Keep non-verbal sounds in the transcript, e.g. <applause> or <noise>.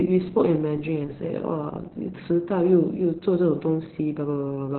we spoke in Mandarin and said 迟到又做这种东西 <noise>